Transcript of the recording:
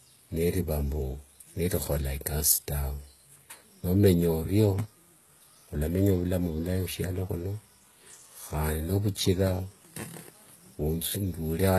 neliva mbu likhola ikasi tawe. nomenye orio walamenya vulamu vulai khushialo khuno. handi novuchira ndule